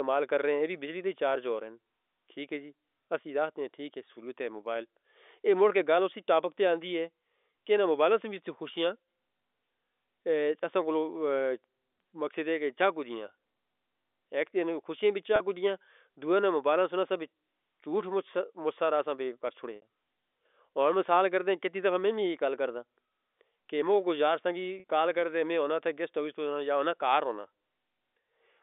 استعمال کر رہے ہیں۔ یہ بھی بجلی تے چارج ہو رہے ہیں۔ ٹھیک ہے جی۔ اسی داستے ہیں ٹھیک ہے سہولت ہے موبائل۔ یہ مڑ کے گال اسی ٹاپک تے آندی ہے کہ موبائلوں سے بھی کچھ خوشیاں۔ اسان کو مقصد ہے کہ چاک ہو دی ہیں۔ ایک تین خوشیاں بھی چاک ہو دی ہیں۔ دوانہ موبائل سننا سب کچھ جھوٹ مصرحہ سننے پر چھوڑے ہیں۔ اور مثال کرتے ہیں کتنی دفعہ میں بھی یہ کال کرتا ہوں۔ کہ مو کو جارسنگی کال کرتے ہیں۔ میں انہاں تھے گیسٹ آؤس پونڈنا یا انہاں کار ہونا۔